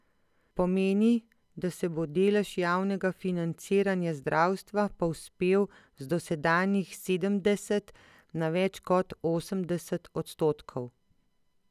Pomeni, da se bo delež javnega financiranja zdravstva povzpel z dosedanjih sedemdeset na več kot osemdeset odstotkov.